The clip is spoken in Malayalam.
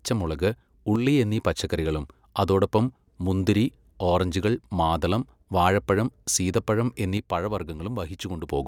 പച്ചമുളക് , ഉള്ളി എന്നീ പച്ചക്കറികളും അതോടൊപ്പം മുന്തിരി, ഓറഞ്ചുകൾ , മാതളം, വാഴപ്പഴം, സീതപ്പഴം എന്നീ പഴവർഗ്ഗങ്ങളും വഹിച്ചുകൊണ്ടുപോകും.